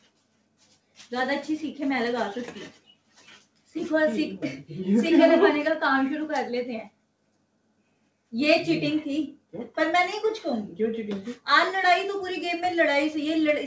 ज़्यादा अच्छी सीखे मैं लगा सकती हूँ सीखो सीख सीखे लगाने का काम शुरू कर लेते हैं ये चीटिंग थी पर मैं नहीं कुछ कहूंगी क्यों चीटिंग थी आज लड़ाई तो पूरी गेम में लड़ाई से ये लड़,